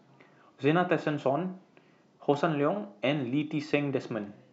Zena Tessensohn Hossan Leong and Lee Ti Seng Desmond